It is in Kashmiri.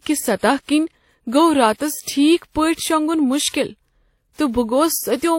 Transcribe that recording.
سطح كِنۍ گوٚو راتس ٹھیک پٲٹھۍ شونگُن مُشكِل، تہٕ بہٕ گوس سۄتیومُت